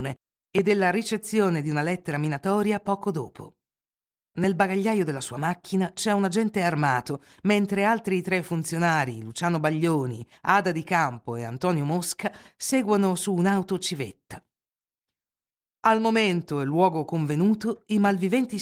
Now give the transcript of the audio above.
e della ricezione di una lettera minatoria poco dopo. Nel bagagliaio della sua macchina c'è un agente armato, mentre altri tre funzionari, Luciano Baglioni, Ada Di Campo e Antonio Mosca, seguono su un'auto civetta. Al momento e luogo convenuto, i malviventi